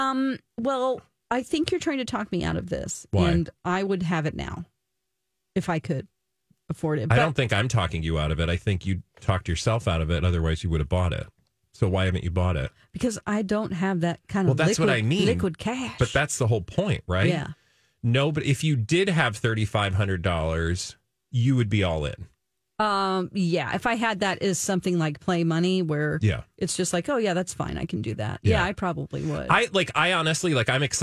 Um. Well, I think you're trying to talk me out of this, Why? and I would have it now if I could afford it. But- I don't think I'm talking you out of it. I think you talked yourself out of it. Otherwise, you would have bought it. So why haven't you bought it? Because I don't have that kind well, of that's liquid, what I mean. liquid cash. But that's the whole point, right? Yeah. No, but if you did have thirty five hundred dollars, you would be all in. Um, yeah, if I had that as something like play money where yeah. it's just like, oh yeah, that's fine, I can do that. Yeah. yeah. I probably would. I like I honestly like I'm